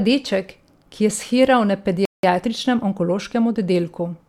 deček, ki je shiral na pediatričnem onkološkem oddelku.